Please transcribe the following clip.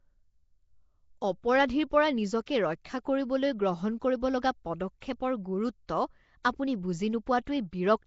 অপৰাধীৰ পৰা নিজকে ৰক্ষা কৰিবলৈ গ্ৰহণ কৰিব লগা পদক্ষেপৰ গুৰুত্ব আপুনি বুজি নোপোৱাটোৱেই